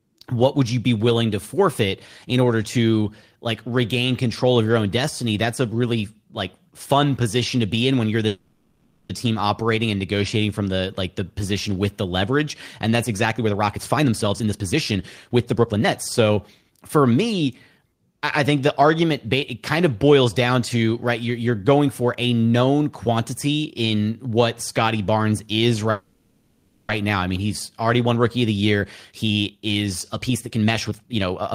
what would you be willing to forfeit in order to like regain control of your own destiny? That's a really like fun position to be in when you're the team operating and negotiating from the like the position with the leverage and that's exactly where the rockets find themselves in this position with the brooklyn nets so for me, I think the argument ba- it kind of boils down to right. You're you're going for a known quantity in what Scottie Barnes is right now. I mean, he's already won Rookie of the Year. He is a piece that can mesh with you know a,